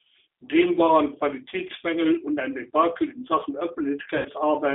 Dem waren Qualitätsmängel und ein Debakel in Sachen Öffentlichkeitsarbeit